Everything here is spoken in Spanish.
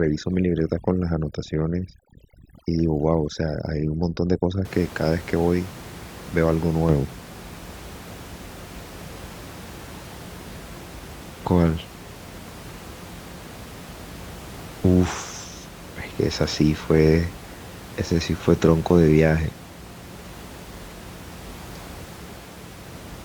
reviso mi libreta con las anotaciones y digo, wow, o sea, hay un montón de cosas que cada vez que voy veo algo nuevo. ¿Cuál? Uf, es que esa sí fue, ese sí fue tronco de viaje,